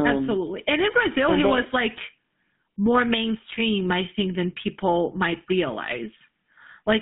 um, absolutely. And in Brazil, and he was like more mainstream, I think, than people might realize. Like